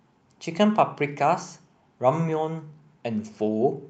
Chicken Paprikas Ramyeon and Pho